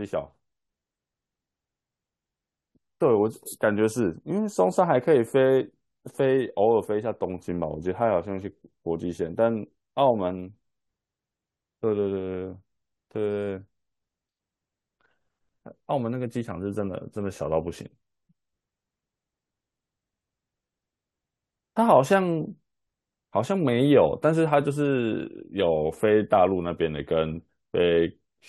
级小，对我感觉是因为松山还可以飞飞，偶尔飞一下东京吧，我觉得它好像是国际线，但澳门对对对对对，澳门那个机场是真的真的小到不行，它好像好像没有，但是它就是有飞大陆那边的跟飞